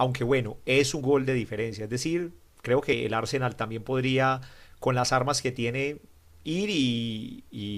aunque bueno, es un gol de diferencia, es decir, creo que el Arsenal también podría con las armas que tiene ir y, y,